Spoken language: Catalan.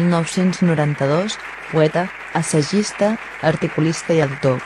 1992, poeta, assagista, articulista i autor,